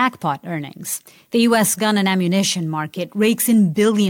jackpot earnings. The U.S. gun and ammunition market rakes in billions